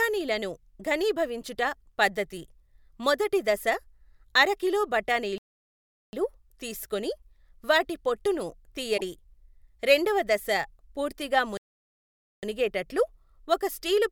బఠాణీలను ఘనీభవించుట పద్ధతి, మొదటి దశ అరకిలో బఠాణీలు తీసుకొని వాటి పొట్టుని తీయండి, రెండవ దశ పూర్తిగా మునిగేటట్లు ఒక స్టీలు